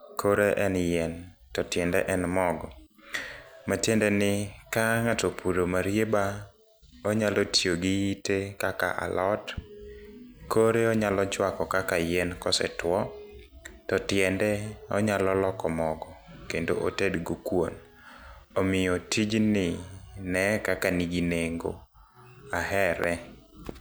kore en yien, to tiende en mogo. Matiendeni ka ng'ato opuro marieba, onyalo tiyo gi ite kaka alot. kore onyalo chwako kaka yien kosetuwo, to tiende onyalo loko mogo kendo otedgo kuom. Omiyo tijni ne e kaka nigi nengo. Ahere.